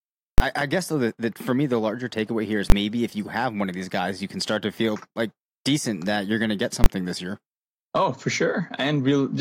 I, I guess though that, that for me the larger takeaway here is maybe if you have one of these guys, you can start to feel like decent that you're going to get something this year. Oh, for sure. And we'll just